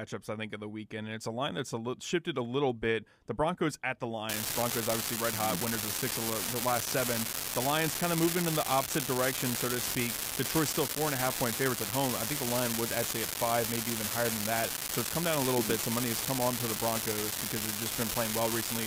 matchups I think of the weekend, and it's a line that's a li- shifted a little bit. The Broncos at the Lions. Broncos obviously red hot, mm-hmm. winners of six of their last seven. The Lions kind of moving in the opposite direction, so to speak. Detroit's still four and a half point favorites at home. I think the line was actually at five, maybe even higher than that. So it's come down a little mm-hmm. bit. Some money has come on to the Broncos because they've just been playing well recently.